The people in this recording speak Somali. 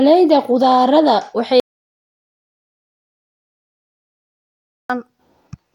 Beeraleyda khudrada waxay